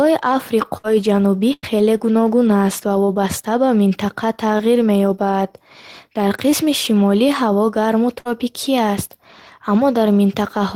Африқои Ҷанубӣ хеле гуногун аст ва вобаста ба минтақа тағйир меёбад. Дар қисми шимолӣ ҳаво гарму тропикӣ аст, аммо дар минтақаҳои